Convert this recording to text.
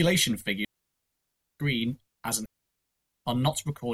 Population figures Green as an are not recorded